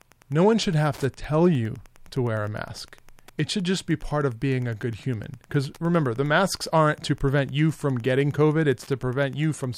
No one should have to tell you to wear a mask. It should just be part of being a good human. Because remember, the masks aren't to prevent you from getting COVID, it's to prevent you from